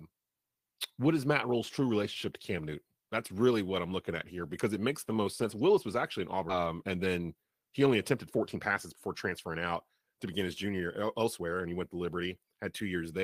what is matt rhule's true relationship to cam newton that's really what i'm looking at here because it makes the most sense willis was actually an auburn um, and then he only attempted 14 passes before transferring out to begin his junior year elsewhere and he went to liberty had two years